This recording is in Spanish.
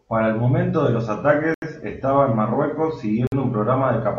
Para el momento de los ataques, estaba en Marruecos siguiendo un programa de